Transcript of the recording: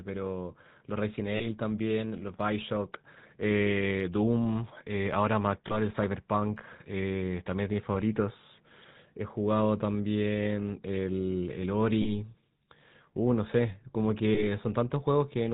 pero los Resident Evil también, los BioShock, eh, Doom, eh, ahora más actual el Cyberpunk, eh, también es de mis favoritos. He jugado también el, el Ori, uh, no sé, como que son tantos juegos que no